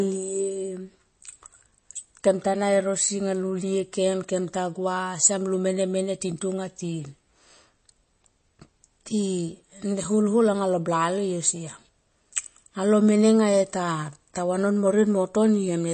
malie kem ta na e rosi anga lulie kem kem ta gua siam lo mene mene tin tonga ti, ti me holhol alo bla lo yo siam. Alo mene nga yo ta vanon mo rien mo toni em yo